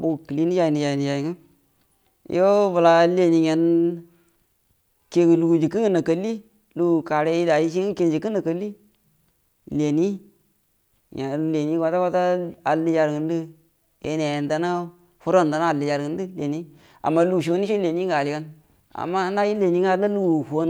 kəlie nəjay nəjay ngwə, yuo bəla leniegyen kieyi lugu jəkəngə nakalli, lugu kare yyu day cie kiyen jəkongu nakalli a lonie, lonie kwata kwata alliya rə ngondu yanayiya fudə’an dan na allijarə ngəndu, amma lugu eie nəce laniegə aligan, amma naji lənie ngwə lugu fu’an